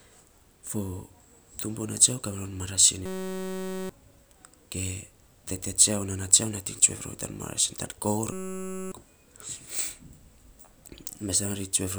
fo tumbuna tsiau kamiror marasin ge tete ge nana nating tsue ror tsiau tan marasin tan kourge mes nainy ri tsuef